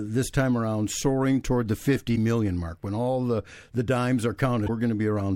this time around soaring toward the 50 million mark. When all the, the dimes are counted, we're going to be around